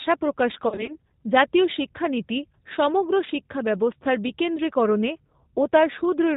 আশা প্রকাশ করেন, জাতীয় শিক্ষানীতি সমগ্র শিক্ষা ব্যবস্থার বিকেন্দ্রিকরণে ও তার